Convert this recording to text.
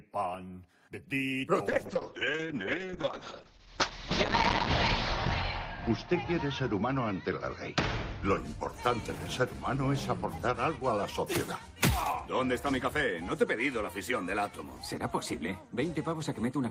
pan. de ti ¡Protesto! Denegada. Usted quiere ser humano ante la ley. Lo importante del ser humano es aportar algo a la sociedad. ¿Dónde está mi café? No te he pedido la fisión del átomo. ¿Será posible? 20 pavos a que mete una